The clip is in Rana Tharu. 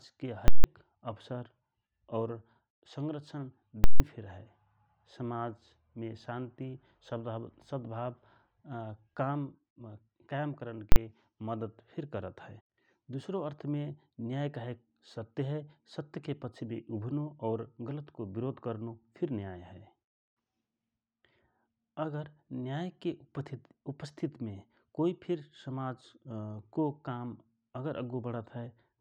समाजके हरेक अवसर और संरक्षण फिर हए समाजमे शान्ति कायम करने मद्दत फिर करत हए । दुसरो अर्थमे न्याय कहेक सत्य हए सत्यके पक्षमे उभिनो और गलतको विरोध करनो फिर न्याय हए । अगर न्ययके कोइ फिर समाजको काम अग्गु बढत हए